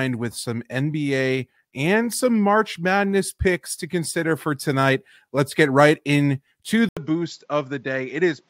with some NBA and some March Madness picks to consider for tonight. Let's get right in to the boost of the day. It is